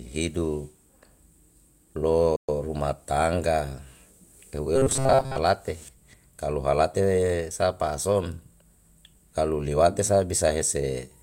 hidup lo ruma tangga eu eru sa halate kalu halate sa pa'a son kalu liwate sa bisa hese